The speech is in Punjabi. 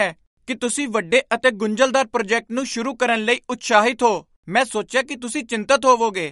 ਹੈ ਕਿ ਤੁਸੀਂ ਵੱਡੇ ਅਤੇ ਗੁੰਝਲਦਾਰ ਪ੍ਰੋਜੈਕਟ ਨੂੰ ਸ਼ੁਰੂ ਕਰਨ ਲਈ ਉਤਸ਼ਾਹਿਤ ਹੋ? ਮੈਂ ਸੋਚਿਆ ਕਿ ਤੁਸੀਂ ਚਿੰਤਤ ਹੋਵੋਗੇ।